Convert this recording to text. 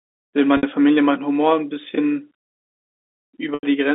will meine Familie meinen Humor ein bisschen über die Grenze,